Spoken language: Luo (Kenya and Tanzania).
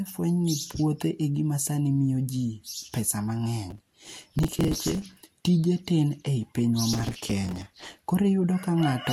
osefueny ni puothe egima sani miyoji pesa mang'eny nikech tije tin ei pinywa mar Keny koro iyudo ka ng'ato